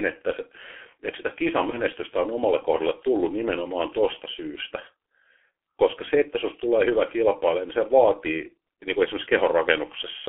että, se, että sitä menestystä on omalle kohdalle tullut nimenomaan tosta syystä. Koska se, että sinusta tulee hyvä kilpailija, niin se vaatii niin kuin esimerkiksi kehonrakennuksessa,